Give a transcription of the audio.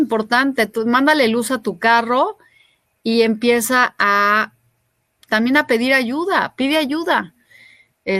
importante, mándale luz a tu carro y empieza a también a pedir ayuda, pide ayuda.